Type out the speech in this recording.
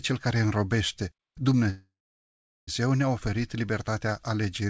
Cel care înrobește. Dumnezeu ne-a oferit libertatea alegerii